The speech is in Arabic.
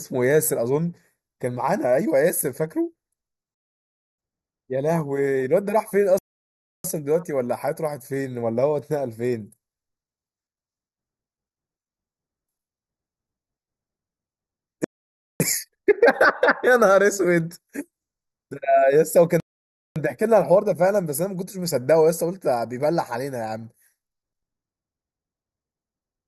اسمه ياسر اظن كان معانا ايوه ياسر فاكره يا لهوي الواد ده راح فين اصلا دلوقتي ولا حياته راحت فين ولا هو اتنقل فين يا نهار اسود يا اسطى وكان بيحكي لنا الحوار ده فعلا بس انا ما كنتش مصدقه يا اسطى قلت بيبلح علينا يا عم